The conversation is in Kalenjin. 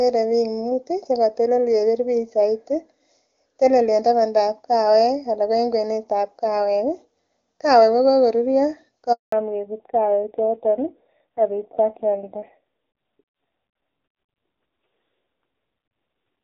akere biik muut ih chekotelel kebir pichait ih teleli en tabandap kawek anan en kwenetab kawek. Kawek ko kokorurio kogoyam kebut kawek choton ih kobit bakialda.